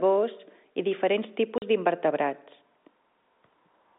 llavors i diferents tipus d'invertebrats.